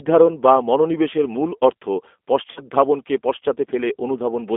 নির্ধারণ বা মনোনিবেশের মূল অর্থ পশ্চাৎধাবনকে পশ্চাতে ফেলে অনুধাবন